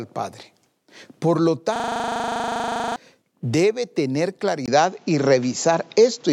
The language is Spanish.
al Padre. Por lo tanto, debe tener claridad y revisar esto